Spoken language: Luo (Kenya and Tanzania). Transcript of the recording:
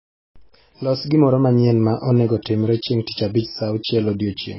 Los gimoro manyien ma onego otimre chieng' tich abich saa auchiel odiechieng'